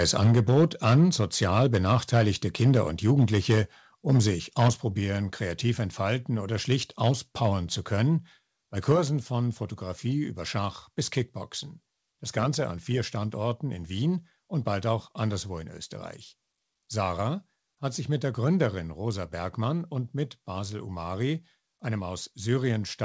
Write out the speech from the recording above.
Angebot an sozial benachteiligte Kinder und Jugendliche, um sich ausprobieren, kreativ entfalten oder schlicht auspowern zu können, bei Kursen von Fotografie über Schach bis Kickboxen. Das Ganze an vier Standorten in Wien und bald auch anderswo in Österreich. Sarah hat sich mit der Gründerin Rosa Bergmann und mit Basel Umari einem aus Syrien